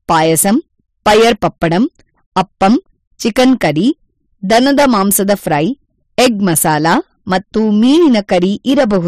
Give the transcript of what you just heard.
Payasam, payar pappadam, appam, chicken curry, ದನದ ಮಾಂಸದ fry, egg masala ಮತ್ತು ಮೀನಿನ ಕರಿ ಇರಬಹುದು.